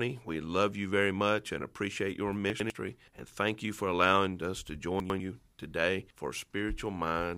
We love you very much and appreciate your ministry. And thank you for allowing us to join you today for Spiritual Mind